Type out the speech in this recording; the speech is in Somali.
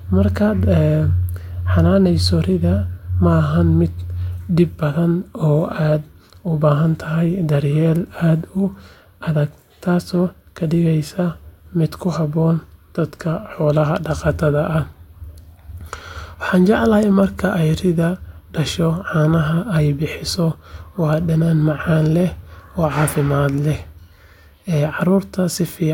marka xananeyso ridha maha miid dib badan, waxan jeclahay marka ee ridha dasho canaha ee bixiso waa danan macan eh carurta sifican